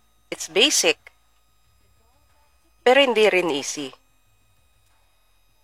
It's basic, pero hindi rin easy.